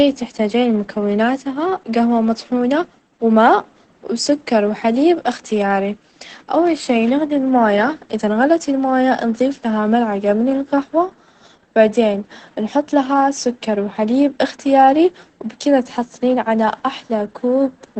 تحتجونها فرشة الأسنان ،ومعجون أسنان يحتوي على الفلورايد ،والموية، أول شي فرشة أسنانك ما تكون جدًا خشنة، نحط -ال-فرشة الأسنان ،ونحط عليها معجون الأسنان ،ونفرش أسناننا -بش- بطريقة دائرية، بعدين بعد ما نخلص نتمظمظ لمدة ثلاثين ثانية ،وكدا تحصلين على أجمل